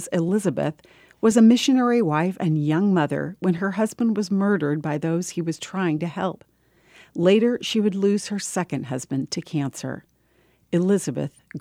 Elizabeth, was a missionary wife and young mother when her husband was murdered by those he was trying to help. Later, she would lose her second husband to cancer. Elizabeth